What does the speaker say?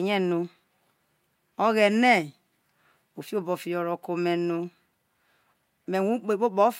je no ari obofino re oghine of ko me no, me rue ukpe kpokpo of